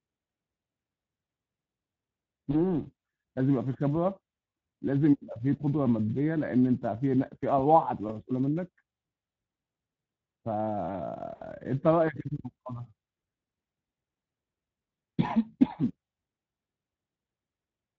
امم لازم يبقى في خبره لازم يبقى في قدره ماديه لان انت في في ارواح هتبقى مسؤوله منك فانت رايك ايه في الموضوع ده؟